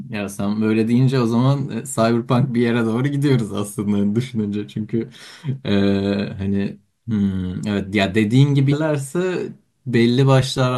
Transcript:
Ya sen böyle deyince o zaman e, Cyberpunk bir yere doğru gidiyoruz aslında düşününce. Çünkü Ee, hani hmm, evet ya dediğin gibi ilerlerse belli başlı